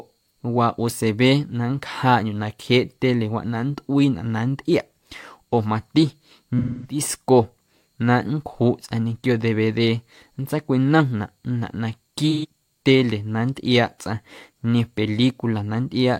waa usb na nncjaaꞌndyuꞌ nacjeeꞌ telewaꞌ na nntꞌuiinaꞌ na nntꞌiaꞌ oo mati disco na nncjuꞌ tsꞌaⁿ ñequio dvd nntseicwinomnaꞌnaꞌ naquiiꞌ tele na nntꞌiaaꞌ tsꞌaⁿ niom película na nntꞌiaaꞌ